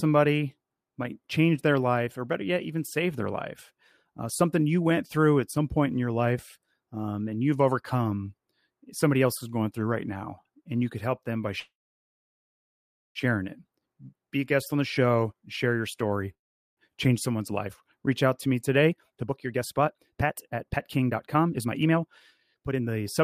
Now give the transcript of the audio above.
somebody, might change their life, or better yet, even save their life. Uh, something you went through at some point in your life um, and you've overcome, somebody else is going through right now, and you could help them by sharing it be a guest on the show, share your story, change someone's life. Reach out to me today to book your guest spot. Pat at patking.com is my email. Put in the